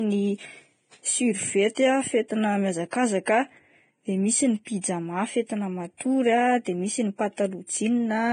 ny siorvety ah fetina mihazakazaka, de misy ny pijamà fetina matory, de misy ny pataloha jeans